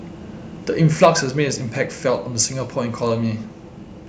the influx has made its impact felt on the Singapore economy